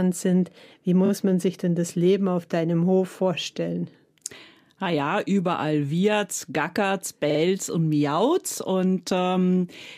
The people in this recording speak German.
sind, wie muss man sich denn das Leben auf deinem Hof vorstellen? Ah ja, überall Wirts, Gackerts, Bells und Miauts. Und ähm,